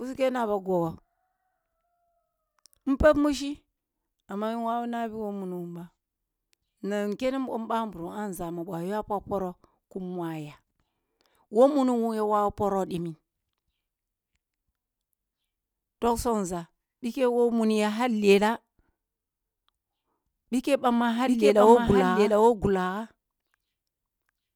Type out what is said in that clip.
kusu kenna a ba guggo, mpeb mushi amma nwawu nabi who muniwum ba na nicene nbom pak poro ki mwa ya who muniwun ya wawu poroh dimin togsogh nzah bike bamma her lela wo gulago,